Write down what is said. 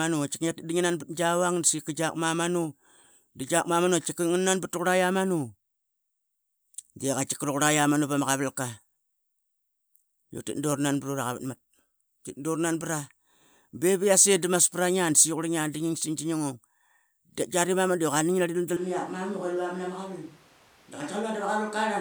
mamanu, biak manu. Tkika ngia tit dingi nanbat giavang di gi iaq mamanu diak mamanu tkika rauqura lamanu pama qavalka utit durnanbat uraqavatmat utit duranbra biviase da maspraingia dingingsing dingingung. Da gian diamanu di qua nginari daldal niak mamuk ilua mana ma qaval da katkiakar lua da da ma qavalka arlan,